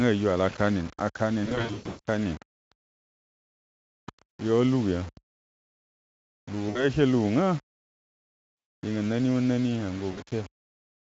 anjue al akanien, akanieu gə anjue al aka nien, yuo lugu ya lugu yace lugungwə diengə nanima nani angu gəte,